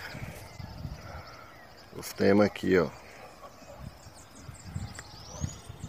o sistema aqui, ó.